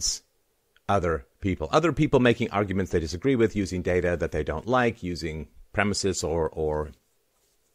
other people, other people making arguments they disagree with, using data that they don't like, using premises or or